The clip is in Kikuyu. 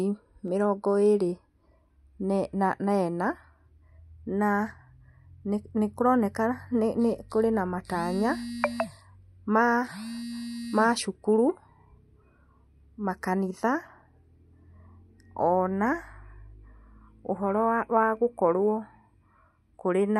mĩrongó ĩrĩ na ĩna, na nĩ kũroneka kũrĩ na matanya ma cukuru, makanitha ona ũhoro wa gũkorwo kũrĩ